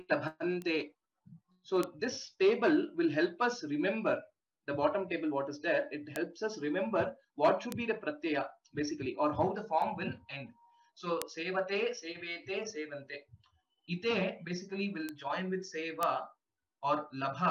labhante. So this table will help us remember the bottom table what is there. It helps us remember what should be the pratyaya basically or how the form will end. So sevate, sevete, sevante. Ite basically will join with seva or labha,